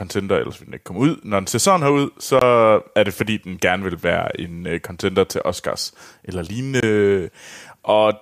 Oscar-contender, ellers vil den ikke komme ud. Når den ser sådan her ud, så er det fordi, den gerne vil være en øh, contender til Oscars eller lignende. Og